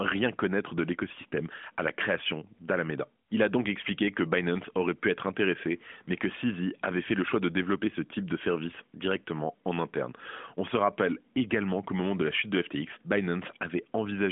rien connaître de l'écosystème à la création d'Alameda. Il a donc expliqué que Binance aurait pu être intéressé, mais que CZ avait fait le choix de développer ce type de service directement en interne. On se rappelle également qu'au moment de la chute de FTX, Binance avait envisagé